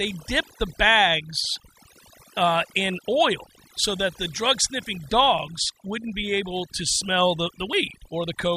they dipped the bags uh, in oil so that the drug sniffing dogs wouldn't be able to smell the, the weed or the coke